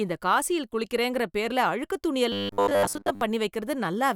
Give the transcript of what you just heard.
இந்த காசியில் குளிக்கிறேங்கிற பேர்ல அழுக்குத் துணி எல்லாம் போட்டு அசுத்தம் பண்ணி வைக்கிறது நல்லாவே